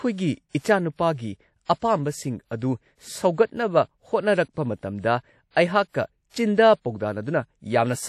ꯑꯩꯈꯣꯏꯒꯤ ꯏꯆꯥꯅꯨꯄꯥꯒꯤ ꯑꯄꯥꯝꯕꯁꯤꯡ ꯑꯗꯨ ꯁꯧꯒꯠꯅꯕ ꯍꯣꯠꯅꯔꯛꯄ ꯃꯇꯝꯗ ꯑꯩꯍꯥꯛꯀ ꯆꯤꯟꯗꯥ-ꯄꯥꯎꯗꯥꯅꯗꯨꯅ ꯌꯥꯝꯅ